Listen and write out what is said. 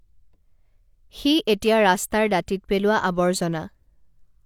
সি এতিয়া ৰাস্তাৰ দাঁতিত পেলোৱা আৱৰ্জনা